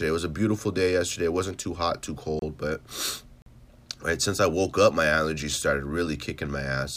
It was a beautiful day yesterday. It wasn't too hot, too cold, but right since I woke up, my allergies started really kicking my ass.